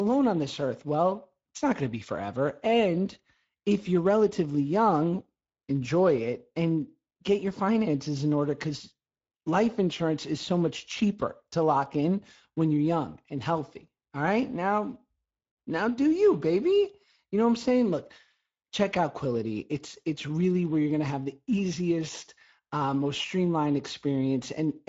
alone on this earth. Well, it's not going to be forever. And if you're relatively young, enjoy it and get your finances in order because life insurance is so much cheaper to lock in when you're young and healthy. All right. Now, now do you, baby. You know what I'm saying? Look, check out Quility. It's it's really where you're going to have the easiest uh, most streamlined experience. And,